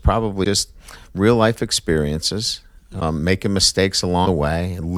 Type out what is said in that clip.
probably just real life experiences, um, making mistakes along the way,